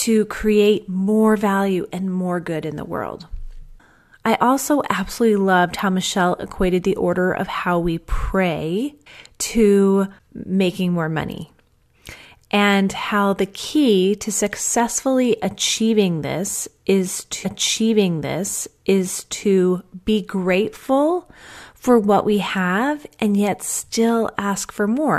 to create more value and more good in the world? I also absolutely loved how Michelle equated the order of how we pray to making more money and how the key to successfully achieving this is to be grateful for what we have and yet still ask for more